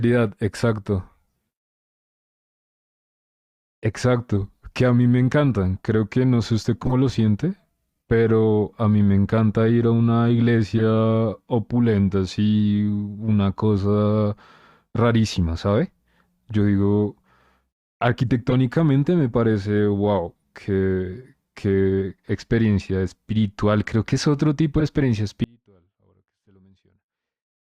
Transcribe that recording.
austeridad, exacto, exacto, que a mí me encantan. Creo que no sé usted cómo lo siente, pero a mí me encanta ir a una iglesia opulenta, así una cosa rarísima, ¿sabe? Yo digo, Arquitectónicamente me parece, wow, qué, qué experiencia espiritual. Creo que es otro tipo de experiencia espiritual,